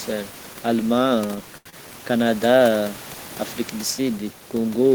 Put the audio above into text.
Allemand, Canada, Afrique du Sud, Congo,